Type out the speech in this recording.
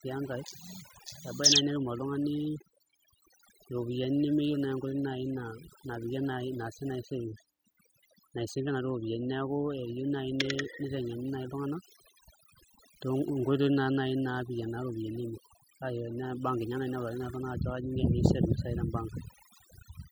sii enkae ebaiki naai netum oltung'ani iropiyiani nemeyiolo naai enkoitoi napikie naasie naai savings naisavie ianduo ropiyiani neeku eyieu naai niteng'eni naai iltung'anak nkoitoi naa naai naapikie iropiyiani enye ashu enaa ebank naai neutaki iltung'anak aajo kaja iko tenisave mpisai te embank.